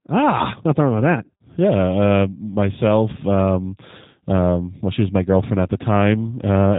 Ah, nothing wrong with that. Yeah, uh, myself. Um, um, well, she was my girlfriend at the time, uh,